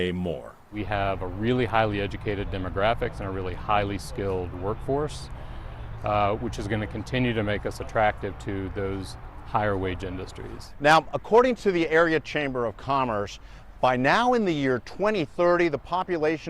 more. We have a really highly educated demographics and a really highly skilled workforce, uh, which is going to continue to make us attractive to those higher wage industries. Now, according to the Area Chamber of Commerce, by now in the year 2030, the population